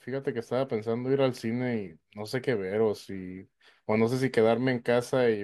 fíjate que estaba pensando ir al cine y no sé qué ver o si, o no sé si quedarme en casa y